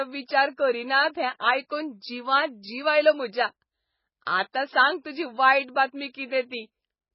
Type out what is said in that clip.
विचार करीनात हें आयकून जिवांत जीव आयलो म्हज्या. आतां सांग तुजी वायट बातमी कितें ती.